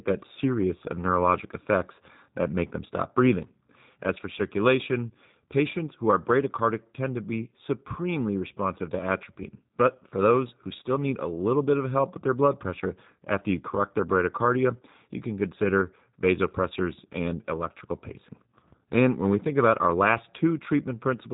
that serious of neurologic effects that make them stop breathing. As for circulation, Patients who are bradycardic tend to be supremely responsive to atropine. But for those who still need a little bit of help with their blood pressure after you correct their bradycardia, you can consider vasopressors and electrical pacing. And when we think about our last two treatment principles,